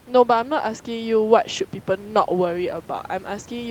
no but I'm not asking you what should people not worry about I'm asking